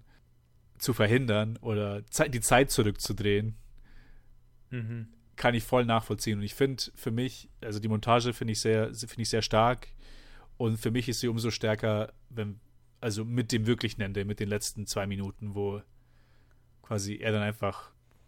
zu verhindern oder die Zeit zurückzudrehen, mhm. kann ich voll nachvollziehen. Und ich finde für mich, also die Montage finde ich sehr, finde ich sehr stark. Und für mich ist sie umso stärker, wenn, also mit dem wirklichen Ende, mit den letzten zwei Minuten, wo quasi er dann einfach